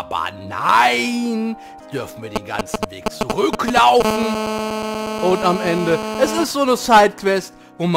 Aber nein. Dürfen wir den ganzen Weg zurücklaufen? Und am Ende, es ist so eine Sidequest, wo